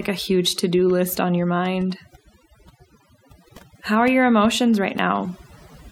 a huge to do list on your mind? How are your emotions right now?